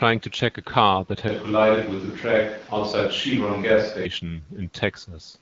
trying to check a car that had collided with a track outside Chevron gas station in Texas